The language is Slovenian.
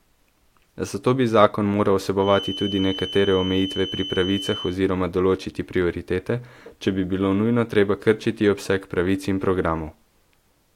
Zato bi zakon moral vsebovati tudi nekatere omejitve pri pravicah oziroma določiti prioritete, če bi bilo nujno treba krčiti obseg pravic in programov.